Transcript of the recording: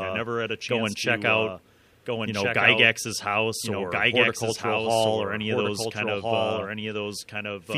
I never had a chance to uh, go and check out, you know, Gygax's house or Horticultural Hall or any of those kind of